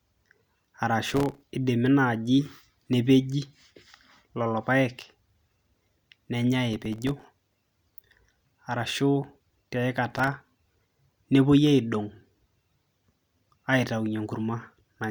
arashu idimi naaji nepeji lolo payek nenyae epejo arashu tiae kata nepuoi aidong aitaunyie enkurma